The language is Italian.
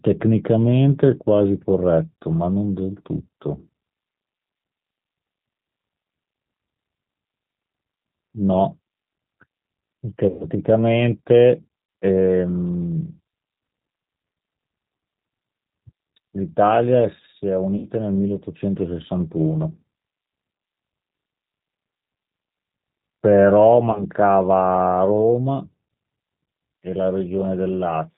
tecnicamente è quasi corretto, ma non del tutto. No, Che praticamente ehm, l'Italia si è unita nel 1861, però mancava Roma e la regione del Lazio,